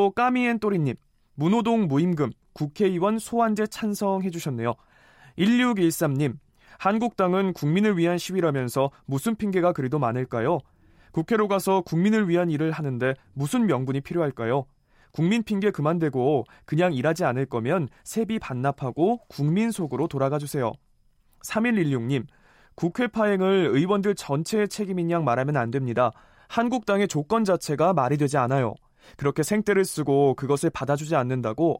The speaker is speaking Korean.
까미앤 또리님, 문호동 무임금 국회의원 소환제 찬성해 주셨네요. 1613님, 한국당은 국민을 위한 시위라면서 무슨 핑계가 그리도 많을까요? 국회로 가서 국민을 위한 일을 하는데 무슨 명분이 필요할까요? 국민 핑계 그만대고 그냥 일하지 않을 거면 세비 반납하고 국민 속으로 돌아가 주세요. 3116님, 국회 파행을 의원들 전체의 책임인 양 말하면 안 됩니다. 한국당의 조건 자체가 말이 되지 않아요. 그렇게 생떼를 쓰고 그것을 받아주지 않는다고